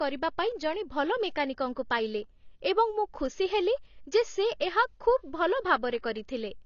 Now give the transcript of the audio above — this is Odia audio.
କରିବା ପାଇଁ ଜଣେ ଭଲ ମେକାନିକ୍‌ଙ୍କୁ ପାଇଲେ, ଏବଂ ମୁଁ ଖୁସି ହେଲି ଯେ ସେ ଏହା ଖୁବ୍ ଭଲ ଭାବରେ କରିଥିଲେ